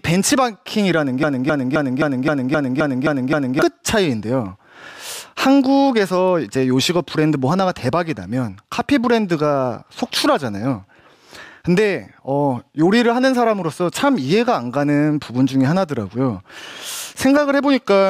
벤치마킹이라는 끗 차이인데요. 한국에서 이제 요식업 브랜드 뭐 하나가 대박이다면 카피 브랜드가 속출하잖아요. 근데 어, 요리를 하는 사람으로서 참 이해가 안 가는 부분 중에 하나더라고요. 생각을 해보니까